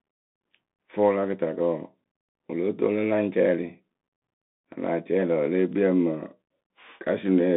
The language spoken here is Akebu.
Fʊʊwǝ la kɨtakǝ wǝǝ wɨ lóo toŋ lǝ la ŋ cɛɛlɩ. Vǝ́ a lah cɛɛlɩ wǝǝ, e lee kpii a mǝ kǝ